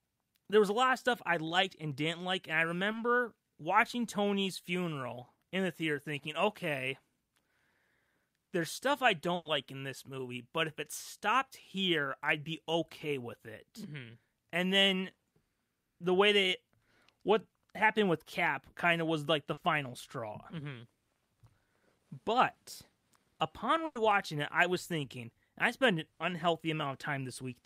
there was a lot of stuff I liked and didn't like, and I remember watching Tony's funeral in the theater thinking, okay, there's stuff I don't like in this movie, but if it stopped here, I'd be okay with it. Mm-hmm. And then the way they, what happened with Cap kind of was like the final straw. Mm-hmm. But upon rewatching it, I was thinking, I spent an unhealthy amount of time this week